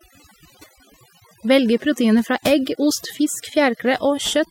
Velg proteiner fra egg, ost, fisk, fjærkre og